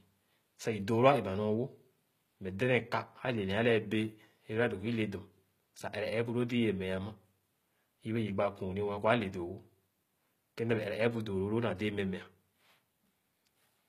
sah i dõõ lõ ã emà-nyor wo; meh dɛdɛ̃ɛn ka ãle ne ãle bẽẽ é lo dõõ kɔ i le dum. Sah ẽrẽ ẽẽbu lõõ dẽẽ i bẽẽ mea ãmã. Yibe gbãã kuuni mue kɔ ãle dõõ-wo. Kẽ mda bẽẽ ẽrẽ ẽẽbu dõõlõ lõõ na déé memea.